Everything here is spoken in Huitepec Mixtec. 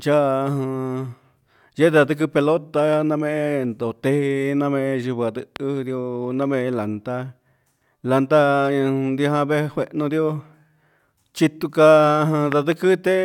yaa yenda siqui pelota nda mee nda mee landa landa giajandee juehno ndioo chitu caa nda